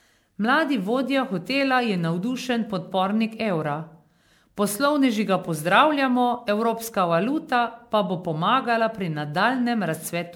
Mladi vodja hotela je navdušen podpornik evra: 'Poslovneži ga pozdravljamo, evropska valuta pa bo pomagala pri nadaljnjem razcvetu